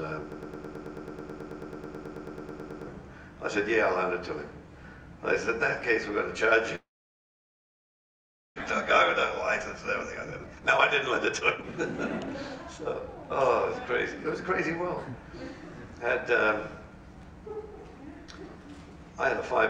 um, him. I said, yeah, I'll lend it to him. They said, in that case, we're going to charge you biked up, guy with no license and everything. I said, no, I didn't lend it to him. so, oh, it was crazy. It was a crazy world. Had, um, I had a